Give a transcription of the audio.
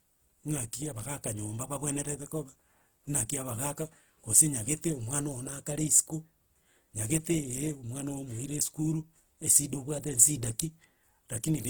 ng'aki abagaka nyomba babwenerete koba, naki abagaka, gose nyagete omwana ogo na akare isiko, nyagete eh omwana ogo moire esukuru, esida obwate nsida ki, rakini